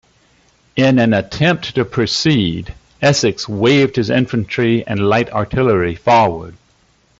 In an attempt to proceed, Essex waved his infantry and light artillery forward.